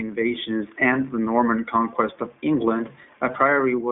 invasions and the Norman conquest of England, a priory was